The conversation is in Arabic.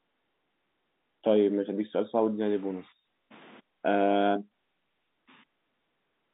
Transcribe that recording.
طيب مش هديك سؤال صعب اديني عليه بونص آه